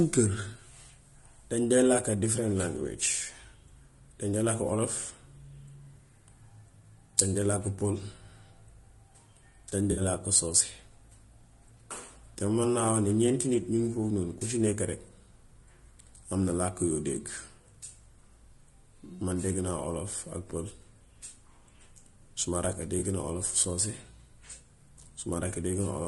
kër dañ dee làkk different language: dañ de làkk olof, dañ de làkk pol, dañ làkk soose. Te man naa wax ñeenti nit ñuŋ foofu noonu, ku ci nekka rekk am na làkk yoo dégg. Man dégg naa olof ak pël. Suma rakk bi dégg na olof, soose. Suma rakk dégg na olof